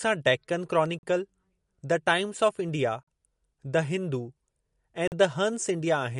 सां Deccan Chronicle, the Times of India, the Hindu ऐं the Hans India आहिनि।